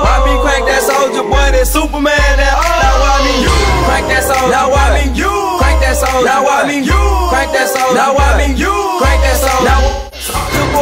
Why me crack that soldier boy, that Superman, that oh. Now why me you crack that soldier Now why me you crack that soldier Now why me you crack that soldier Now why me you crack that soldier Now what? Soldier boy,